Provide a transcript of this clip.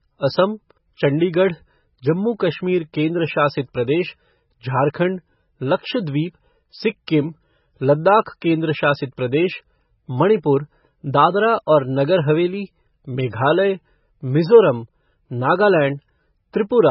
असम, चंडीगढ़, जम्मू कश्मीर केन्द्र शासित प्रदेश, झारखंड, लक्षद्वीप, सिक्किम, लद्दाख केन्द्र शासित प्रदेश, मणिपुर, दादरा और नगर हवेली, मेघालय, मिजोरम, नगालैंड, त्रिपुरा,